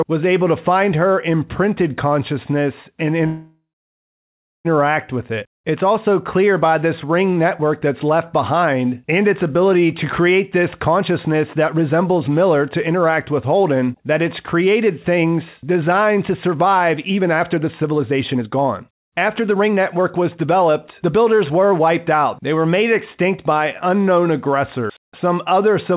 was able to find her imprinted consciousness and interact with it. It's also clear by this ring network that's left behind and its ability to create this consciousness that resembles Miller to interact with Holden that it's created things designed to survive even after the civilization is gone. After the ring network was developed, the builders were wiped out. They were made extinct by unknown aggressors, some other